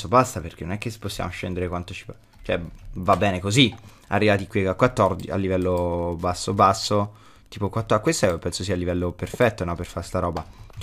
basta perché non è che possiamo scendere quanto ci... Cioè, va bene così arrivati qui a 14 a livello basso basso, tipo 14, questo è, penso sia il livello perfetto, no, per fare sta roba.